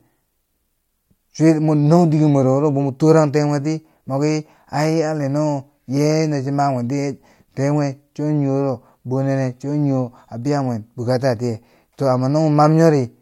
churi mon nou diker mwero wuro boo mo torang temeti, moki ai ale noye yeno cho mamwentiye teme cho nii wuro boo nenne cho nii wo a biya mwen bukata tiyeu, to amma no mo mam nyori